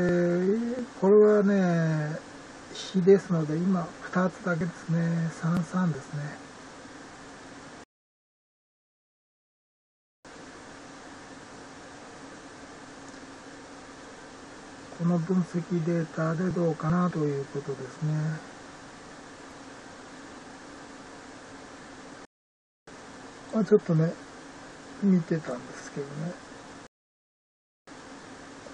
ー、これはね、比ですので、今2つだけですね、33ですね。この分析データでどうかなということですね。まあ、ちょっとね見てたんですけどね